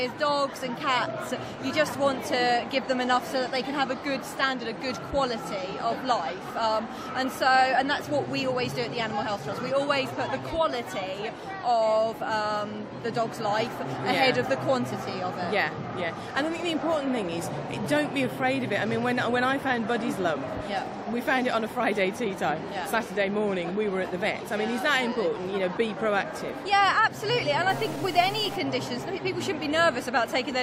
dogs and cats, you just want to give them enough so that they can have a good standard, a good quality of life. Um, and so, and that's what we always do at the Animal Health Trust. We always put the quality of um, the dog's life ahead yeah. of the quantity of it. Yeah, yeah. And I think the important thing is don't be afraid of it. I mean, when when I found Buddy's lump, yeah. we found it on a Friday tea time. Yeah. Saturday morning, we were at the vet. I mean, is that important? You know, be proactive. Yeah, absolutely. And I think with any conditions, people shouldn't be nervous about taking their